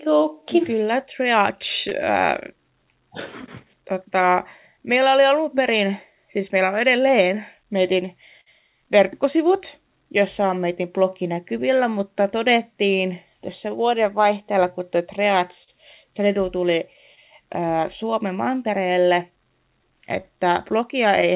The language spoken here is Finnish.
olekin? Kyllä, Triage. Äh, tota, meillä oli alun perin, siis meillä on edelleen meitin verkkosivut, jossa on meitin blogi näkyvillä, mutta todettiin tuossa vuoden vaihteella, kun Triage Tredu tuli äh, Suomen mantereelle, että blogia ei